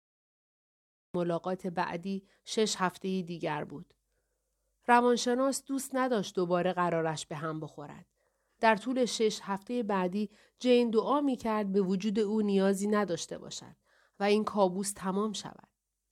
ملاقات بعدی شش هفته دیگر بود. روانشناس دوست نداشت دوباره قرارش به هم بخورد. در طول شش هفته بعدی جین دعا می کرد به وجود او نیازی نداشته باشد و این کابوس تمام شود.